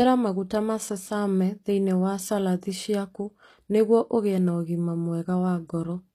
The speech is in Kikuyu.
maguta ma sesame thĩinĩ wa saladhi ciaku nĩguo ũgĩe na ũgima mwega wa ngoro.